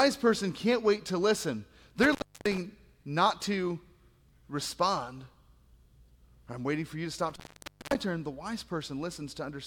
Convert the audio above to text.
wise person can't wait to listen. They're not to respond. I'm waiting for you to stop turn. The wise person listens to